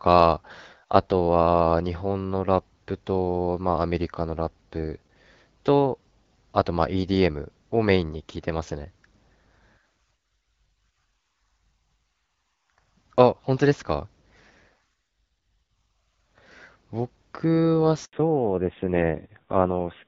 か、あとは日本のラップと、まあ、アメリカのラップと、あと、まあ、EDM をメインに聞いてますね。あ、本当ですか僕はそうですね。あの、好